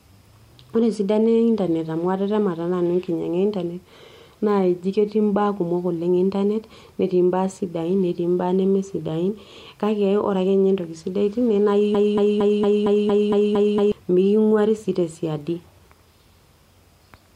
ore esidano ee internet amu atetema taa nanu enkinyang'a ee internet , naa eji ketii ibaa kumok oleng' internet, kesidain netii ibaa neme sidain naa iyiolo entoki sidai tine naa keku miking'uari sii tesiadi.